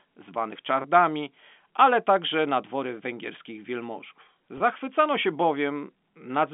zwanych czardami, ale także na dwory węgierskich wielmożów. Zachwycano się bowiem